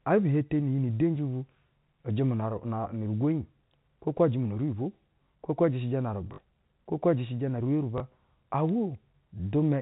ɛbi heteni iyi nu udenji bu, ijɛmɛ na ru, na, rugwonyi kwo kaa jɛmɛ no riyibwa, kwo kaa jishijɛ na rɛgbu, kwo kaa jishijɛ ne ri yorub. Awo: duma